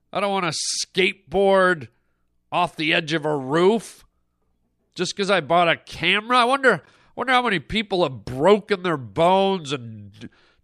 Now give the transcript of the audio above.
I don't want to skateboard off the edge of a roof just cuz I bought a camera. I wonder wonder how many people have broken their bones and